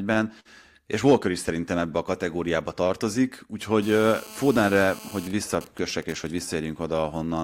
és Walker is szerintem ebbe a kategóriába tartozik, úgyhogy Fodenre, hogy visszakössek, és hogy visszaérjünk oda, honnan